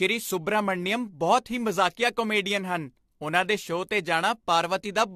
ਸ਼੍ਰੀ ਸੁਬਰਾਮਣੀਅਮ ਬਹੁਤ ਹੀ ਮਜ਼ਾਕੀਆ ਕਾਮੇਡੀਅਨ ਹਨ। ਉਨ੍ਹਾਂ ਦੇ ਸ਼ੋਅ 'ਤੇ ਜਾਣਾ ਪਾਰਵਤੀ ਦਾ